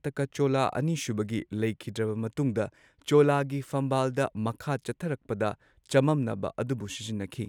ꯆꯣꯂꯥ ꯑꯅꯤꯁꯨꯕꯒꯤ ꯂꯩꯈꯤꯗ꯭ꯔꯕ ꯃꯇꯨꯡꯗ ꯆꯣꯂꯥꯒꯤ ꯐꯝꯕꯥꯜꯗ ꯃꯈꯥ ꯆꯠꯊꯔꯛꯄꯗ ꯆꯃꯝꯅꯕ ꯑꯗꯨꯕꯨ ꯁꯤꯖꯤꯟꯅꯈꯤ꯫